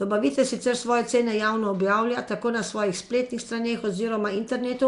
Dobavitelj sicer svoje cene javno objavlja tako na svojih spletnih straneh oziroma internetu